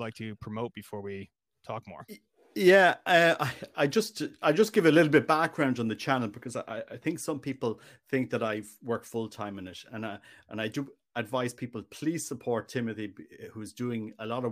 like to promote before we talk more. Yeah, uh, I, I just I just give a little bit background on the channel because I, I think some people think that I work full time in it, and I uh, and I do advise people please support Timothy, who's doing a lot of